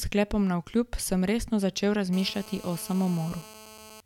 sklepom navkljub, sem resno začel razmišljati o samomoru.